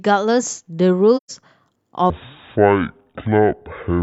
regardless the rules of Fight Club have